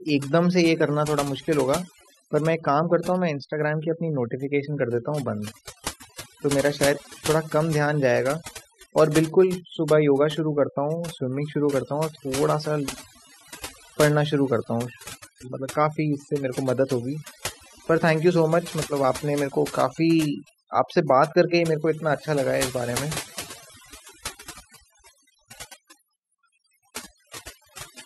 एकदम से ये करना थोड़ा मुश्किल होगा पर मैं एक काम करता हूँ मैं इंस्टाग्राम की अपनी नोटिफिकेशन कर देता हूँ बंद तो मेरा शायद थोड़ा कम ध्यान जाएगा और बिल्कुल सुबह योगा शुरू करता हूँ स्विमिंग शुरू करता हूँ और थोड़ा सा पढ़ना शुरू करता हूँ मतलब काफ़ी इससे मेरे को मदद होगी पर थैंक यू सो मच मतलब आपने मेरे को काफी आपसे बात करके ही मेरे को इतना अच्छा लगा है इस बारे में